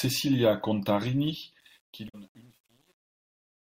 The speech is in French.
Cecilia Contarini qui donne une fille, Elena,